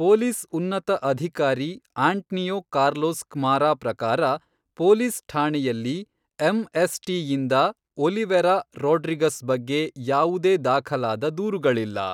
Police ಉನ್ನತ ಅಧಿಕಾರಿ Antonio Carlos Camara ಪ್ರಕಾರ, ಪೊಲೀಸ್ ಠಾಣೆಯಲ್ಲಿ ಎಂ.ಎಸ್.ಟಿ ಯಿಂದ ಒಲಿವೇರಾ ರೋಡ್ರಿಗಸ್ ಬಗ್ಗೆ ಯಾವುದೇ ದಾಖಲಾದ ದೂರುಗಳಿಲ್ಲ.